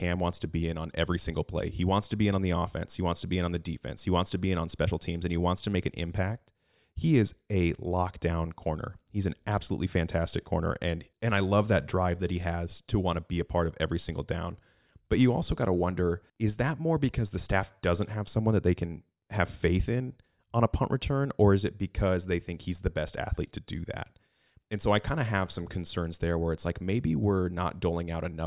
Cam wants to be in on every single play. He wants to be in on the offense, he wants to be in on the defense, he wants to be in on special teams and he wants to make an impact. He is a lockdown corner. He's an absolutely fantastic corner and and I love that drive that he has to want to be a part of every single down. But you also got to wonder is that more because the staff doesn't have someone that they can have faith in on a punt return, or is it because they think he's the best athlete to do that? And so I kind of have some concerns there where it's like maybe we're not doling out enough